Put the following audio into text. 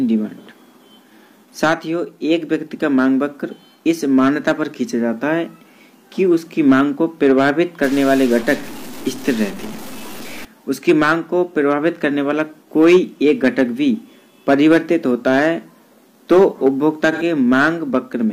demand साथियों एक व्यक्ति का मांग वक्र इस मान्यता पर खींचा जाता है कि उसकी मांग को प्रभावित करने वाले घटक स्थिर रहते हैं उसकी मांग को प्रभावित करने वाला कोई एक घटक भी परिवर्तित होता है तो उपभोक्ता के मांग वक्र में